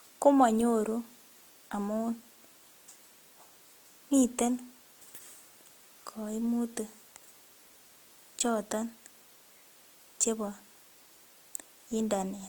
komonyoru amun miten koimutik choton chebo internet